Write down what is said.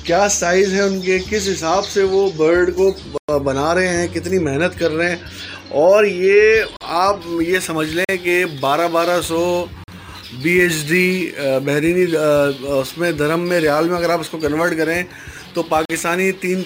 क्या साइज़ है उनके किस हिसाब से वो बर्ड को बना रहे हैं कितनी मेहनत कर रहे हैं और ये आप ये समझ लें कि बारह बारह सौ बी एच डी बहरीनी उसमें धर्म में रियाल में अगर आप उसको कन्वर्ट करें तो पाकिस्तानी तीन तीन